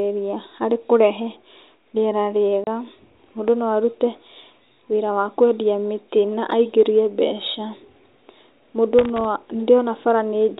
harĩ kũrehe rĩera rĩega. Mũndũ no arũte wĩra wa kwendia mĩtĩ na aingĩrie mbeca. Nĩ ndĩrona bara nĩ